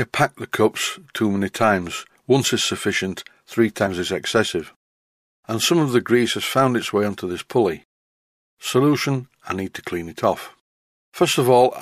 I packed the cups too many times. Once is sufficient, three times is excessive. And some of the grease has found its way onto this pulley. Solution, I need to clean it off. First of all, I